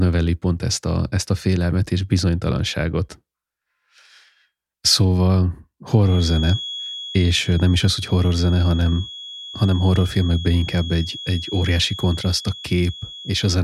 növeli pont ezt a, ezt a félelmet és bizonytalanságot. Szóval horrorzene, és nem is az, hogy horrorzene, hanem, hanem horrorfilmekben inkább egy, egy óriási kontraszt a kép és a zene